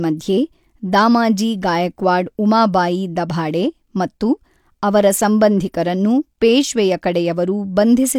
ಏತನ್ಮಧ್ಯೆ ದಾಮಾಜಿ ಗಾಯಕ್ವಾಡ್ ಉಮಾಬಾಯಿ ದಭಾಡೆ ಮತ್ತು ಅವರ ಸಂಬಂಧಿಕರನ್ನು ಪೇಶ್ವೆಯ ಕಡೆಯವರು ಬಂಧಿಸಿದರು